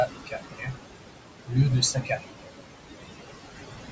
Matt Carkner, le de sa carrière.